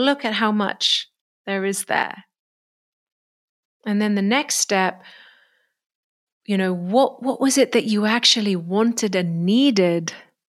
look at how much there is there. And then the next step, you know, what, what was it that you actually wanted and needed?